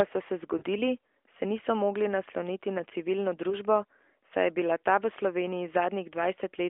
so se zgodili, se niso mogli nasloniti na civilno družbo, saj je bila ta v Sloveniji zadnjih dvajset